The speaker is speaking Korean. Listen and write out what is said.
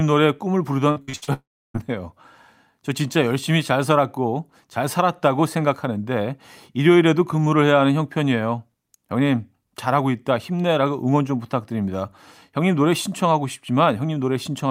노래 꿈을 부르던 그 시절이 그립네요. 저 진짜 열심히 잘 살았고, 잘 살았다고 생각하는데, 일요일에도 근무를 해야 하는 형편이에요. 형님, 잘하고 있다. 힘내라고 응원 좀 부탁드립니다. 형님 노래 신청하고 싶지만 형님 노래 신청하면